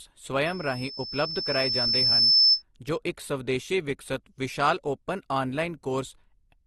ਸਵਯੈਮ ਰਾਹੀਂ ਉਪਲਬੱਧ ਕਰਾਏ ਜਾਂਦੇ ਹਨ, ਜੋ ਇੱਕ ਸਵਦੇਸ਼ੀ ਵਿਕਸਤ ਵਿਸ਼ਾਲ ਓਪਨ ਆਨਲਾਈਨ ਕੋਰਸ